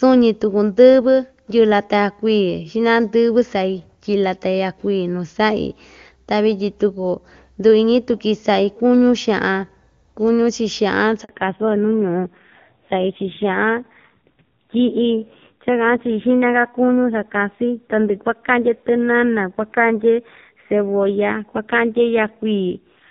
Suñi tuku ndɨvɨ yɨꞌɨ lata yakui xiꞌna‑ka ndɨvɨ saꞌi tyiꞌi lata yakui nuu saꞌi ta vityin tuku nduu iñi tuki saꞌi kuñu xaꞌan kuñu chiꞌin xaꞌan sakasu‑yo nuu ñuꞌu saꞌi chiꞌin xaꞌan tyiꞌi cha kaꞌan‑chi xiꞌna‑ka kuñu sakasin ta ndɨꞌɨ kuakaꞌndye tɨnana kuakaꞌndye cebolla kuakaꞌndye yaꞌa yui